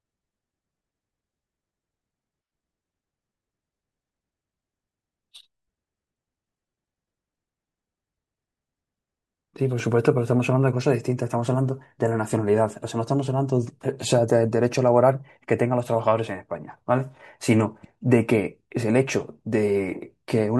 Sí, por supuesto, pero estamos hablando de cosas distintas. Estamos hablando de la nacionalidad. O sea, no estamos hablando, eh, o sea, del derecho laboral que tengan los trabajadores en España, ¿vale? Sino de que es el hecho de que una